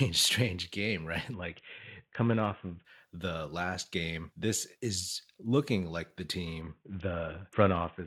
strange game, right? Like coming off of the last game, this is looking like the team the front office